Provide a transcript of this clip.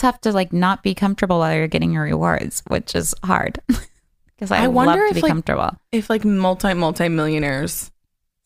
have to like not be comfortable while you're getting your rewards, which is hard. Because I, I wonder if like, comfortable. If like multi multi millionaires